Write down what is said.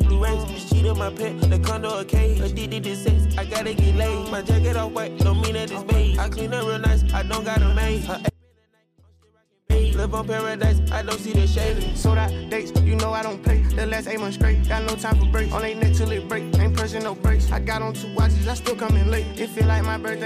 blue rays. This cheat on my pet, the condo a cage. a to sex, I gotta get laid. My jacket all white, don't mean that it's beige. I clean up real nice don't got a maid. Her ape babe. Live on paradise, I don't see the shade. So that dates, you know I don't play. The last eight months straight, got no time for breaks. On they neck till it break, ain't pressing no breaks. I got on two watches, I still coming late. It feel like my birthday,